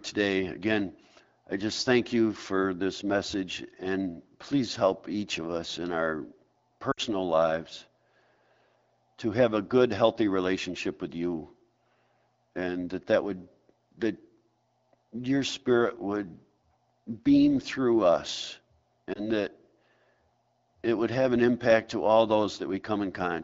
today again. I just thank you for this message, and please help each of us in our personal lives to have a good, healthy relationship with you, and that that would that your spirit would beam through us, and that it would have an impact to all those that we come in